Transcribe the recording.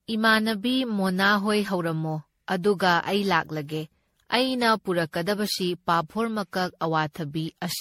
ꯏꯃꯥꯟꯅꯕꯤ ꯃꯣꯅꯥꯍꯣꯏ ꯍꯧꯔꯝꯃꯣ, ꯑꯗꯨꯒ ꯑꯩ ꯂꯥꯛꯂꯒꯦ꯫ ꯑꯩꯅ ꯄꯣꯔꯛꯀꯗꯕꯁꯤ ꯄꯥꯐꯣꯔ ꯃꯀꯛ, ꯑꯋꯥꯊꯕꯤ